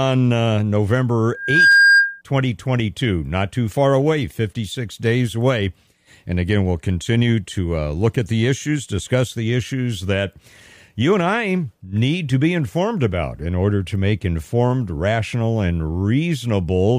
uh, November 8 2022. Not too far away, 56 days away. And again, we'll continue to uh, look at the issues, discuss the issues that you and I need to be informed about in order to make informed, rational, and reasonable